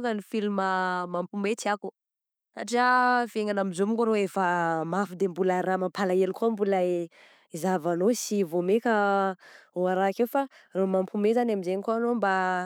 longany film mampihomehy tiako satria fiaignana amin'izao monko arô efa mafy de mbola raha mampalaelo koa mbola i hizahavanao sy vô maika ho araky eo fa raha mampihomehy zany amin'izay koa anao mba